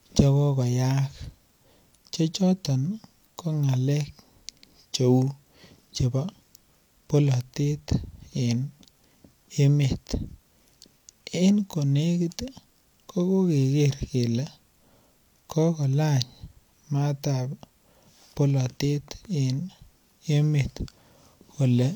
Che kokoyaak Che choto ko cheu ngalekab bolatet en emet en ko negit ii ko koger kele ko kolany matab bolatet en emet Ole